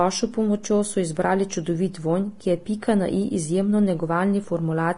vašo pomočjo so izbrali čudovit vonj, ki je pika na i izjemno negovalni formulaciji